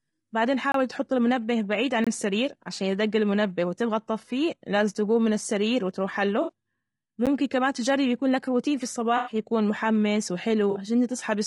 بعدين حاول تحط المنبه بعيد عن السرير عشان يدج المنبه وتبغى تطفيه. لازم تجوم من السرير وتروح حله. ممكن كمان تجرب يكون لك روتين في الصباح يكون محمس وحلو عشان تصحى